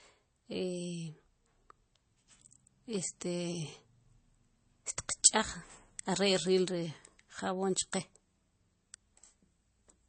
este xtqch'aj are' riil ri jabon chqe